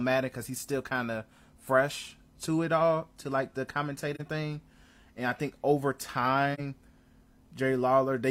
Maddin because he's still kind of fresh to it all to like the commentating thing. And I think over time, Jerry Lawler, they